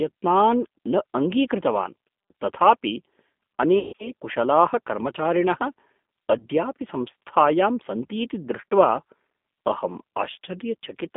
प्रयत्नान् न अङ्गीकृतवान् तथापि अनेके कुशलाः कर्मचारिणः अद्यापि संस्थायां सन्तीति दृष्ट्वा अहम् आश्चर्यचकितः